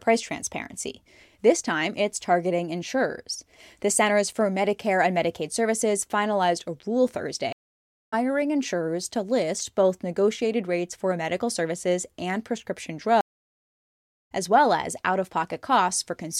price transparency. This time, it's targeting insurers. The Centers for Medicare and Medicaid Services finalized a rule Thursday requiring insurers to list both negotiated rates for medical services and prescription drugs, as well as out of pocket costs for